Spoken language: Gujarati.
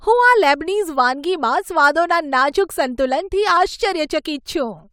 હું આ લેબનીઝ વાનગીમાં સ્વાદોના નાજુક સંતુલનથી આશ્ચર્યચકિત છું.